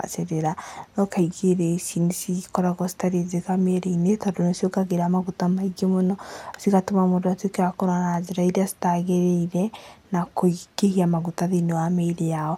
gũbacĩrĩra. No kaingĩ irio ici nĩ cigĩkoragwo citarĩ njega mĩĩrĩ-inĩ, tondũ nĩ ciongagĩrĩra maguta maingĩ mũno, cigatũma mũndũ atuĩke wakũnora na njĩra iria citagĩrĩire, na kũingĩhia maguta thĩiniĩ wa mĩĩrĩ yao.